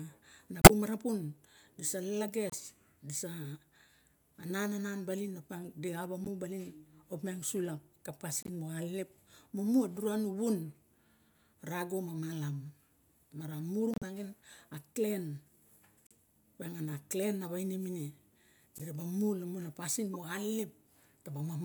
opian sulap ka psin moxa malaniu mara wa mu rumangin a klen opiang ano klen waine mine dira ba mu lamun a pasin moxa alelep taba mamara